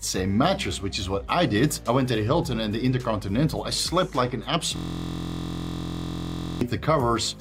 same mattress, which is what I did. I went to the Hilton and the Intercontinental. I slept like an absolute underneath the covers to